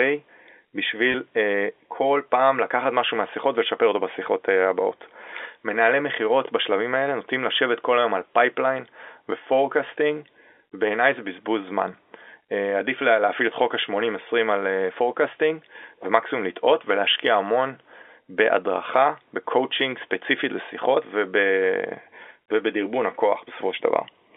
אחרי בשביל אה, כל פעם לקחת משהו מהשיחות ולשפר אותו בשיחות אה, הבאות. מנהלי מכירות בשלבים האלה נוטים לשבת כל היום על פייפליין ופורקסטינג בעיניי זה בזבוז זמן. עדיף להפעיל את חוק ה-80-20 על פורקסטינג ומקסימום לטעות ולהשקיע המון בהדרכה בקואוצ'ינג ספציפית לשיחות וב... ובדרבון הכוח בסופו של דבר.